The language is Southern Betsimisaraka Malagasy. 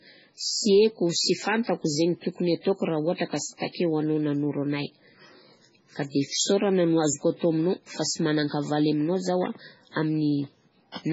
sy haiko, sy fantako zay ny tokony ataoko raha ohatra ka sy takeo anao nanoro anahy. Ka de fisaoragna no azoko atao aminao fa sy manan-kavaly aminao zaho a amin'ny